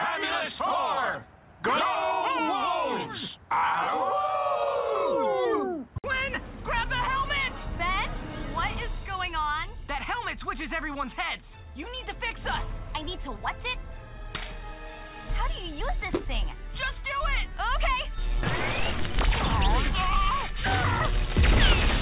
Fabulous Four! Go, Go Wolves! Ow! Gwen, grab the helmet! Ben, what is going on? That helmet switches everyone's heads. You need to fix us. I need to what's it? How do you use this thing? Just do it! Okay,